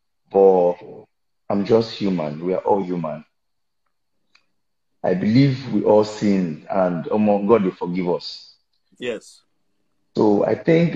But I'm just human. We are all human. I believe we all sin, and oh my God will forgive us. Yes. So I think